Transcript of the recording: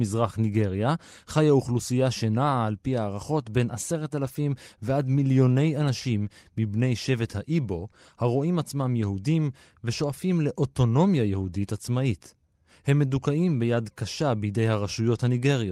ניגריה חיה אוכלוסייה שנעה על פי הערכות בין עשרת אלפים ועד מיליוני אנשים מבני שבט האיבו, הרואים עצמם יהודים ושואפים לאוטונומיה יהודית עצמאית. הם מדוכאים ביד קשה בידי הרשויות הניגריות.